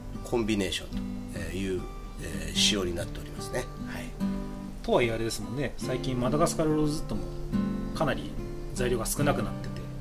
コンビネーションという、えー、仕様になっておりますね。はい、とはいえあれですもんね最近マダガスカルローズウッドもかなり材料が少なくなって